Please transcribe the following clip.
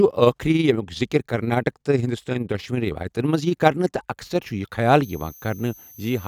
أخری یمیُک ذِکر کرناٹک تہٕ ہندوستٲنی دۄشوٕنی رِوایتن منٛز ییہِ کرنہٕ تہٕ اکثر چھُ یہِ خیال یِوان کرنہٕ زِ یہِ